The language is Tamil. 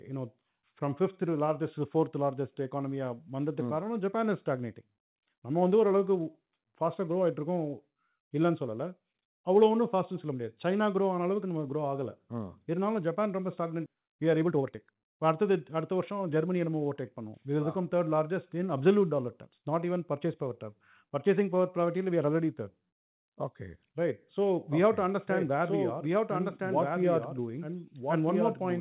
you know from fifth largest fourth largest எக்கானமியாக வந்ததுக்கு காரணம் ஜப்பான் இஸ் ஸ்டாக்னேட்டிங் நம்ம வந்து ஓரளவுக்கு ஃபாஸ்ட்டாக க்ரோ இருக்கோம் இல்லைன்னு சொல்லலை அவ்வளோ ஒன்றும் ஃபாஸ்ட்டுன்னு சொல்ல முடியாது சைனா க்ரோ ஆன அளவுக்கு நம்ம க்ரோ ஆகலை இருந்தாலும் ஜப்பான் ரொம்ப ஸ்டாக்னெண்ட்டாக we are able to overtake இப்போ அடுத்தது அடுத்த வருஷம் ஜெர்மனியை நம்ம ஓவர் டேக் பண்ணுவோம் இது இருக்கும் third largest in absolute dollar terms not even purchase power term purchasing power ப்ராவர்ட்டியில் we are already third okay right so we have to understand where we are and what we are doing and one more point